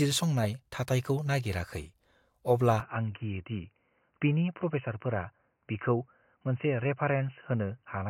बिजिरसंनाय थाथायखौ नागिराखै, अब्ला आं गियो दि बिनि प्रफेसारफोरा बिखौ मोनसे रेफारेन्स होनो हानाय